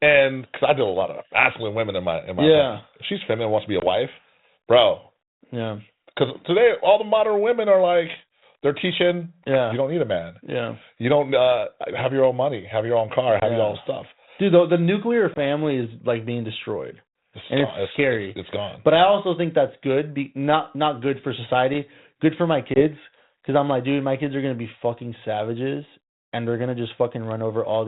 and because i deal a lot of masculine women in my in my yeah past. she's feminine wants to be a wife bro yeah because today all the modern women are like they're teaching. Yeah, you don't need a man. Yeah, you don't uh, have your own money, have your own car, have yeah. your own stuff. Dude, the, the nuclear family is like being destroyed. It's and gone. it's scary. It's, it's, it's gone. But I also think that's good. Be not not good for society. Good for my kids because I'm like, dude, my kids are gonna be fucking savages, and they're gonna just fucking run over all